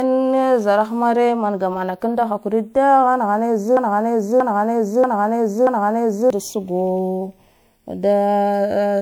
yan zarah mare manga mara kanda haquri dahan kane zaɗa da